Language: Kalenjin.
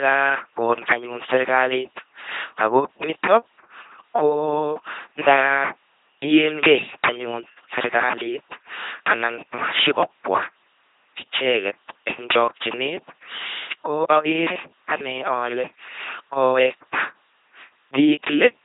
nekakon anyun serikalit ako nitok ko nda iyenkee anyun serikalit anan mashikobwa icheket eng chokchinet ko akere ane ale kowekta biik let